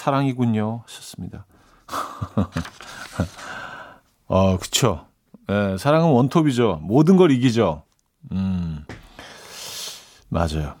사랑이군요. 썼습니다. 어, 그쵸. 예, 사랑은 원톱이죠. 모든 걸 이기죠. 음, 맞아요.